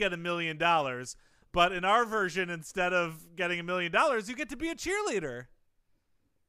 get a million dollars. But in our version, instead of getting a million dollars, you get to be a cheerleader.